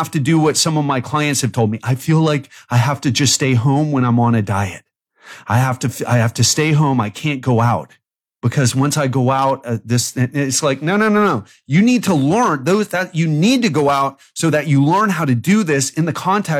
to do what some of my clients have told me. I feel like I have to just stay home when I'm on a diet. I have to, I have to stay home. I can't go out because once I go out, uh, this it's like no, no, no, no. You need to learn those that you need to go out so that you learn how to do this in the context